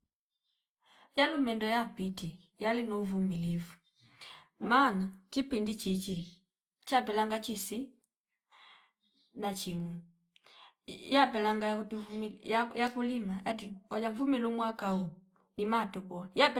Yalu mendo yapiti yali ni uvumilivu maana kipindi chichi chapilanga chiisi naching lia pelanga yaoti vumili yaku- yakulima yati walia vumilu umwaka huo ima toboa